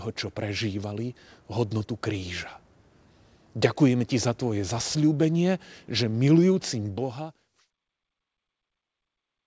čo prežívali, hodnotu kríža. Ďakujeme ti za tvoje zasľúbenie, že milujúcim Boha všetky veci, aj tie,